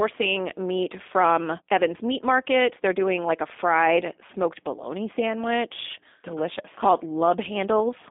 sourcing meat from Evans Meat Market. They're doing like a fried smoked bologna sandwich. Delicious. Called Lub Handles,